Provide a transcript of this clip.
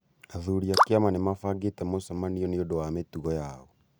Athuri a kĩama nĩ mabangĩte mũcemanio nĩ ũndũ wa mĩtugo yao